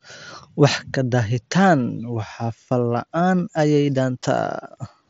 Wax ka daahitaan wax fal la'aan, ayeey dantaa.